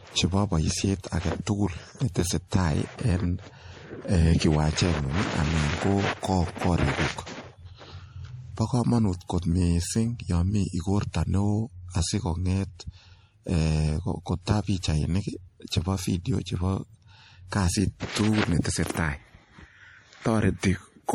chebo boisiiet age tugul che tesetai en kiwanjet. Bo komonut kot mising yon mi igorto neo asikong'et kotaa pichainik chebo video chebo kasit tugul netesetai. Toreti